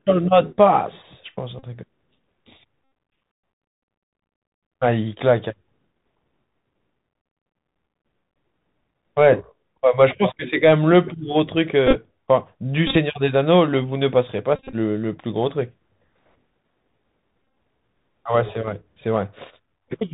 shall not pass, je pense, un truc comme ça. Ah, il claque. hein. Ouais. Ouais, bah, je pense que c'est quand même le plus gros truc. euh, Enfin, du Seigneur des Anneaux, le vous ne passerez pas, c'est le, le plus gros truc. Ah ouais, c'est vrai, c'est vrai. Je